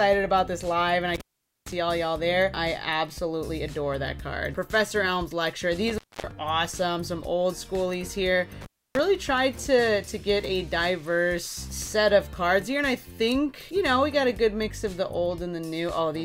excited about this live and I see all y'all there. I absolutely adore that card. Professor Elm's lecture. These awesome. Some old schoolies here. really tried to, to get a diverse set of cards here and I think, you know, we got a good mix of the old and the new. Oh, these